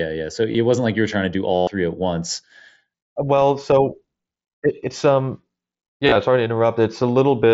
yeah, yeah. So it wasn't like you were trying to do all three at once. Well, so it, it's um, yeah. Sorry to interrupt. It's a little bit.